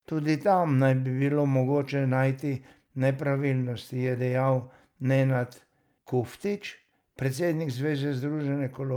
Tudi tam naj bi bilo mogoče najti nepravilnosti, je dejal Nenad Kuftić, predsednik Zveze združenj